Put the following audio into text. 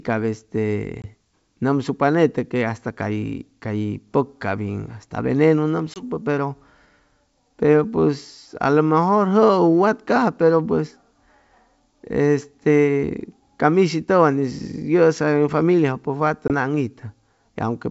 cap este nʉmsucpa nete que hasta cay cay pʉk cap hasta venenu nʉmsucpa pero pero pues alomejor jʉʉ u watcaja pero pues este ca mishi tʉwan'is yʉsa ye familiajʉ wa tʉn aŋitʉ aunque